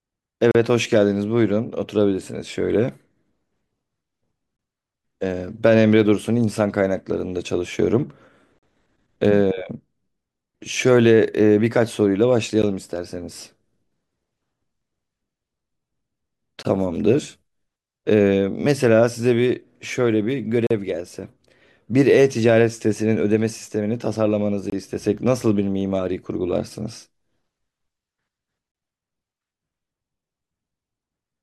Evet hoş geldiniz. Buyurun oturabilirsiniz şöyle. E, ben Emre Dursun, insan kaynaklarında çalışıyorum. E, şöyle e, birkaç soruyla başlayalım isterseniz. Tamamdır. E, mesela size bir şöyle bir görev gelse. Bir e-ticaret sitesinin ödeme sistemini tasarlamanızı istesek nasıl bir mimari kurgularsınız?